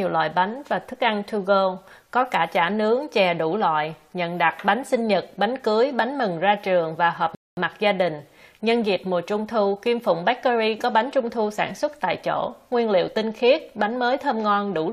loại bánh và thức ăn to go có cả chả nướng, chè đủ loại, nhận đặt bánh sinh nhật, bánh cưới, bánh mừng ra trường và họp mặt gia đình. Nhân dịp mùa trung thu, Kim Phụng Bakery có bánh trung thu sản xuất tại chỗ, nguyên liệu tinh khiết, bánh mới thơm ngon đủ